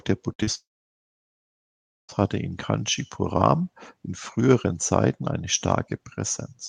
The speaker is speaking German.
der Buddhismus hatten in Kanchipuram in früheren Zeiten eine starke Präsenz.